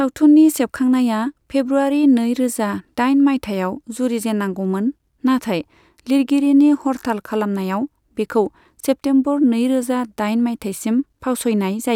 सावथुननि सेबखांनाया फेब्रुवारि नैरोजा दाइन मायथाइयाव जुरिजेननांगौमोन, नाथाय लिरगिरिनि हरथाल खालामनायाव बेखौ सेप्टेमबर नैरोजा दाइन मायथाइसिम फावस'यनाय